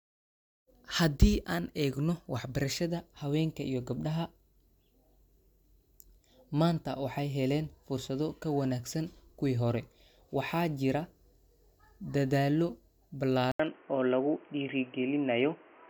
Haddii aan eegno waxbarashada, haweenka iyo gabdhaha maanta waxay heleen fursado ka wanaagsan kuwii hore. Waxaa jira dadaallo ballaaran oo lagu dhiirrigelinayo